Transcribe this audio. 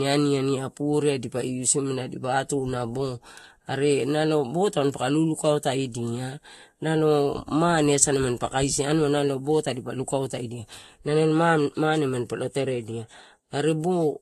ani ai pure ai, dipa atuna bo are nalo bo tanipa lulukautadia nalo mane asa manpa kaisi, anua nalo bo tadipa lukauto dia nalo mane manpa lo teredia, are bo